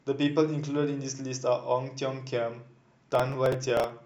the people included in this list are Ong Tiong Khiam Tam Wai Jia